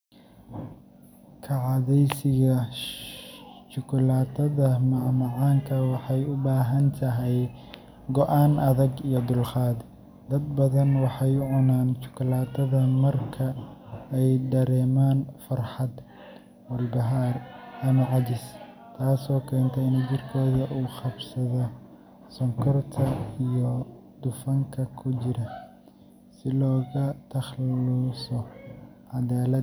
Ka cadhaysiga shukulaatada macmacaanka waxay u baahan tahay go’aan adag iyo dulqaad. Dad badan waxay u cunaan shukulaatada marka ay dareemaan farxad, walbahaar, ama caajis, taasoo keenta in jirkooda uu la qabsado sonkorta iyo dufanka ku jira. Si looga takhaluso caadadaas,